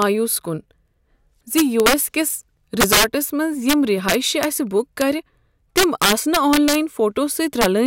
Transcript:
مایوس کن ز یو ایس کس ریزورٹس منٛز یم رہٲیشہ اسہ بک کرِ تم آسہٕ نہٕ آن لائن فوٹو سۭتۍ رلٲنٕے۔